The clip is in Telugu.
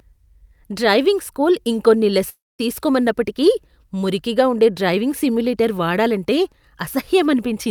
డ్రైవింగ్ స్కూల్ ఇంకొన్ని లెసన్లు తీసుకోమన్నప్పటికీ, మురికిగా ఉండే డ్రైవింగ్ సిమ్యులేటర్ వాడాలంటే అసహ్యమనిపించింది.